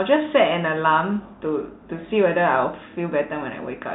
just set an alarm to to see whether I'll feel better when I wake up